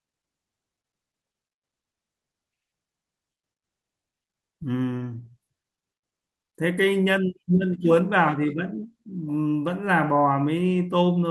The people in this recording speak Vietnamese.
ừ. thế cái nhân nhân cuốn vào thì vẫn ừ, vẫn là bò mới tôm